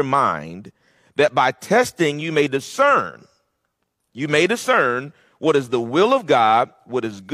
mind, that by testing you may discern you may discern what is the will of God, what is